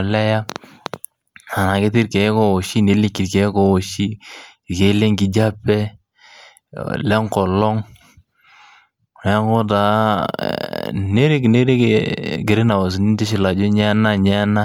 empuliya, naa tenaa ketii ilkeek ooshi, niliki ilkeek ooshi. olkek lenkijiape, Ile nkolong'.neeku taa nirik, nirik greenhouse nikiliki. ajo kainyioo ena.